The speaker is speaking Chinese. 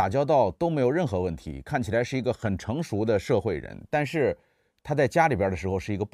打交道都没有任何问题，看起来是一个很成熟的社会人。但是他在家里边的时候是一个不